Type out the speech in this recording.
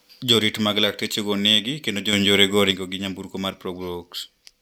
Jorit mag laktechego onegi kendo jonjorego oringo gi nyamburko mar probox.